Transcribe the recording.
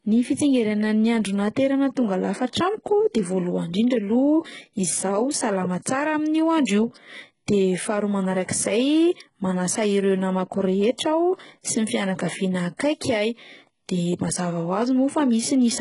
Ny fitsengaranan'ny andro nahaterahana tonga lafatra amiko de voalohany indrindra aloha izaho salama tsara amin'io andro io, de faharoa manarak'izay manasa ireo namako rehetra aho sy ny fianakaviana akaiky ahy, de mazaha ho azy moa fa misy ny